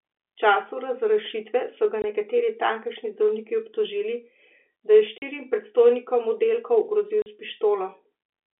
V času razrešitve so ga nekateri tamkajšnji zdravniki obtožili, da je štirim predstojnikom oddelkov grozil s pištolo.